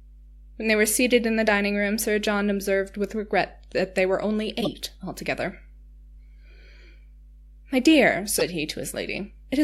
When they were seated in the dining room, Sir John observed with regret that they were only eight altogether. My dear, said he to his lady, it